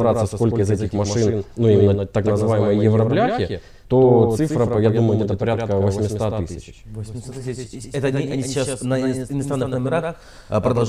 разобраться, сколько из этих машин, ну именно так называемые евробляхи, то цифра, я думаю, где-то порядка 800 тысяч. 800 тысяч. Это они, они сейчас на иностранных номерах а,